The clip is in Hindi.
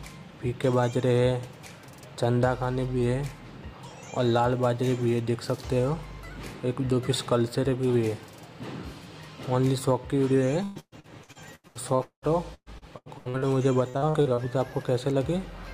फीके बाजरे है चंदा खाने भी है और लाल बाजरे भी है देख सकते हो एक दो पीस कल्चर भी है ओनली शौक की वीडियो है तो शौक करो और कमेंट में मुझे बताओ कि कबूतर आपको कैसे लगे